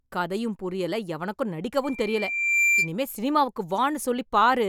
கதையும் புரியல, எவனுக்கும் நடிக்கவும் தெரியல, இனிமே சினிமாவுக்கு வான்னு சொல்லிப் பாரு.